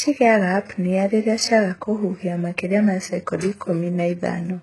cigĩaga apnea rĩrĩa ciaga kũhuhia makĩria ma sekondi ikũmi ma ithano